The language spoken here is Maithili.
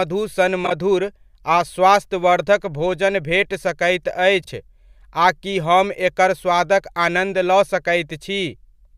मधु सन मधुर आ स्वास्थ्यवर्धक भोजन भेट सकैत अछि आ की हम एकर स्वादक आनन्द लऽ सकैत छी ?